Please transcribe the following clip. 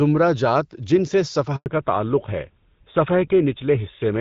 زمرہ جات جن سے صفحہ کا تعلق ہے صفحہ کے نچلے حصے میں